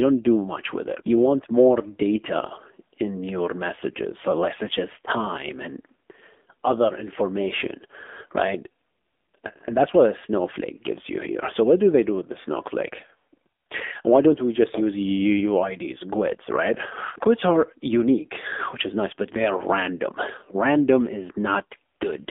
don't do much with it. You want more data in your messages, such as time and other information, right? And that's what a snowflake gives you here. So what do they do with the snowflake? Why don't we just use UUIDs, GUIDs, right? GUIDs are unique, which is nice, but they are random. Random is not good